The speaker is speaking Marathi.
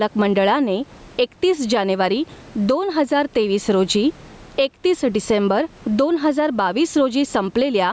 मंडळाने एकतीस जानेवारी दोन हजार तेवीस रोजी एकतीस डिसेंबर दोन हजार बावीस रोजी संपलेल्या